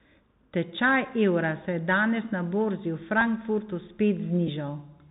Tečaj evra se je danes na borzi v Frankfurtu spet znižal.